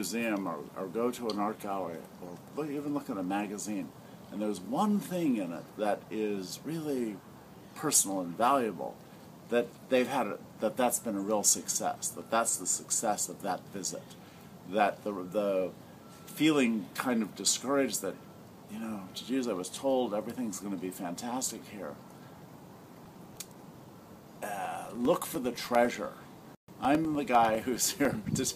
museum or, or go to an art gallery or look, even look at a magazine, and there's one thing in it that is really personal and valuable, that they've had a, that that's been a real success, that that's the success of that visit, that the the feeling kind of discouraged that you know, geez, I was told everything's going to be fantastic here. Uh, look for the treasure. I'm the guy who's here to